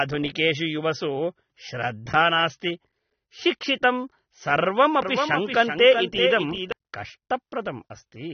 आधुनिकेषु युवसु श्रद्धा नास्ति, शिक्षितं सर्वम् अपि शङ्कन्ते इतीदं कष्टप्रदम् अस्ति।